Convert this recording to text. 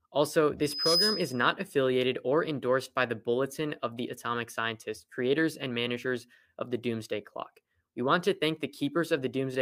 Also, this program is not affiliated or endorsed by the Bulletin of the Atomic Scientists, creators and managers of the Doomsday Clock. We want to thank the keepers of the Doomsday